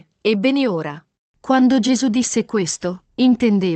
ebbene ora. Quando Gesù disse questo, intendeva,